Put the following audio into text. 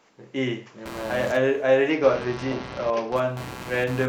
eh I I I really got legit uh one random